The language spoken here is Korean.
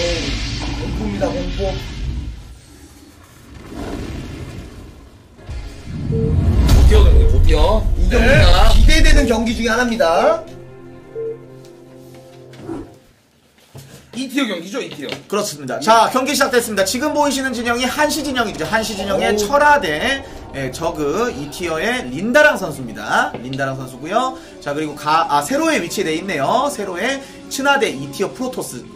da un po'. 고티어 경기, 고티어. 이경기대되는 경기 중에 하나입니다. 이티어 경기죠, 이티어. 그렇습니다. 자, 경기 시작됐습니다. 지금 보이시는 진영이 한시 진영이죠. 한시 진영의 철하대 예, 저그 이티어의 린다랑 선수입니다. 린다랑 선수고요. 자, 그리고 가, 아, 세로에 위치돼 있네요. 세로에 친하대 이티어 프로토스